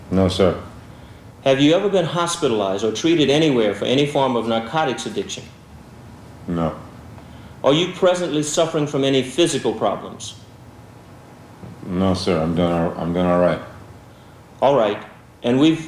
No, sir. Have you ever been hospitalized or treated anywhere for any form of narcotics addiction? No. Are you presently suffering from any physical problems? No, sir. I'm doing, I'm doing all right. All right. And we've